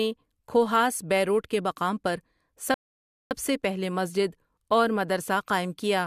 نے کھوہاس بیروٹ کے مقام پر سب سے پہلے مسجد اور مدرسہ قائم کیا ۔